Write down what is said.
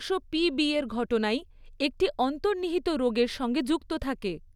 পিবির ঘটনাই একটি অন্তর্নিহিত রোগের সঙ্গে যুক্ত থাকে।